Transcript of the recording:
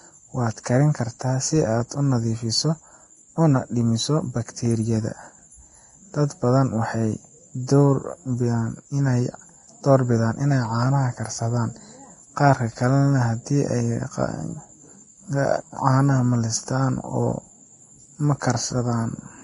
waad kari kartaa si aad u nadiifiso una dhimto bakteeriyada. Dad badan waxay door bidaan in ay caanaha karsadaan, gaar ahaan haddii ay rabaan caanaha malistan oo makarsadaan.